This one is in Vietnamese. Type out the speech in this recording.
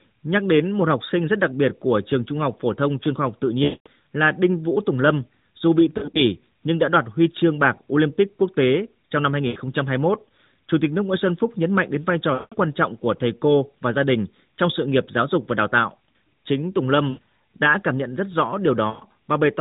Nhắc đến một học sinh rất đặc biệt của trường Trung học phổ thông chuyên khoa học tự nhiên là Đinh Vũ Tùng Lâm, dù bị tự kỷ nhưng đã đoạt huy chương bạc Olympic quốc tế trong năm 2021. Chủ tịch nước Nguyễn Xuân Phúc nhấn mạnh đến vai trò quan trọng của thầy cô và gia đình trong sự nghiệp giáo dục và đào tạo. Chính Tùng Lâm đã cảm nhận rất rõ điều đó và bày